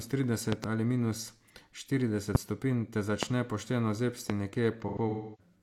trideset ali minus štirideset stopinj te začne pošteno zebsti nekje po pol ure.